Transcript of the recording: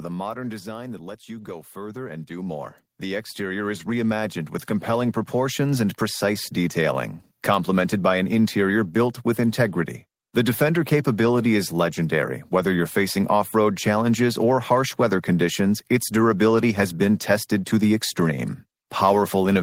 a modern design that lets you go further and do more. The exterior is reimagined with compelling proportions and precise detailing, complemented by an interior built with integrity the Defender capability is legendary. Whether you're facing off road challenges or harsh weather conditions, its durability has been tested to the extreme. Powerful innovations